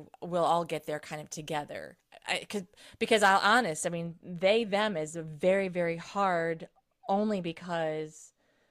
we'll all get there kind of together I, cause, because I'll honest I mean they them is very very hard only because